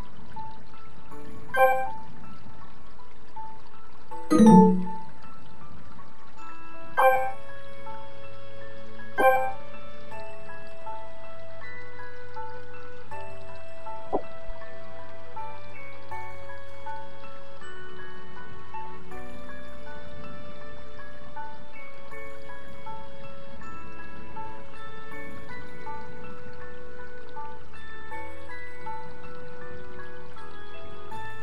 Thank you.